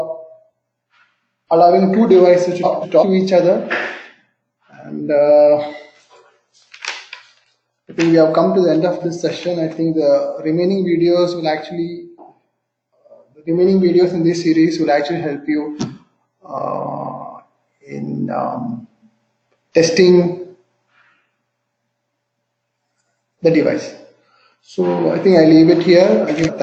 of allowing two devices to talk to each other and uh, I think we have come to the end of this session. I think the remaining videos will actually, the remaining videos in this series will actually help you uh, in um, testing the device. So I think I leave it here. Thank